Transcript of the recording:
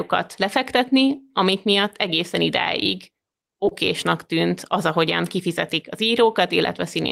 lefektetni, amik miatt egészen idáig okésnak tűnt az, ahogyan kifizetik az írókat, illetve a